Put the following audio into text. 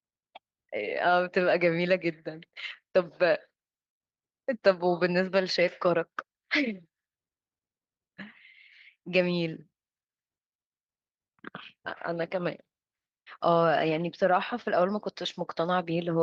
اه آه، بتبقى جميلة جدا طب طب وبالنسبة لشاي الكرك جميل انا كمان اه يعني بصراحة في الاول ما كنتش مقتنعة بيه اللي هو